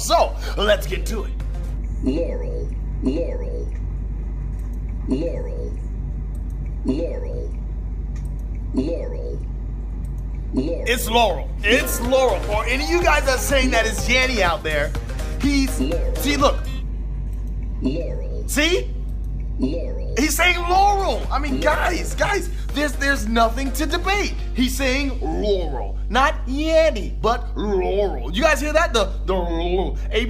So let's get to it. Laurel, Laurel, Laurel, Laurel, Laurel. Laurel. It's Laurel. It's Laurel. For any of you guys that are saying that it's Yanny out there, he's Laurel. see look. Laurel. See? Laurel. He's saying Laurel. I mean, Laurel. guys, guys, there's there's nothing to debate. He's saying Laurel, not Yanny, but Laurel. You guys hear that? The the Laurel. A